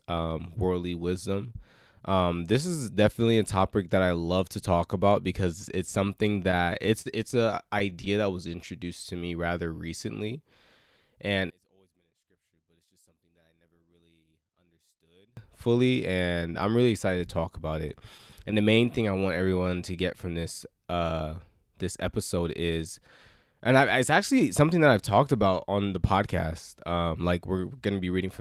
um, worldly wisdom. Um, this is definitely a topic that I love to talk about because it's something that it's it's a idea that was introduced to me rather recently, and it's always been in scripture, but it's just something that I never really understood fully, and I'm really excited to talk about it. And the main thing I want everyone to get from this uh this episode is. And I, it's actually something that I've talked about on the podcast. Um, like we're going to be reading from